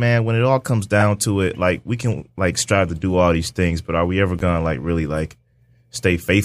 man, when it all comes down to it, like we can like strive to do all these things, but are we ever gonna like really like stay faithful